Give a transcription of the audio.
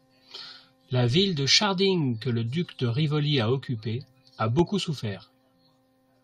La ville de Scharding que le duc de Rivoli a occupée, a beaucoup souffert.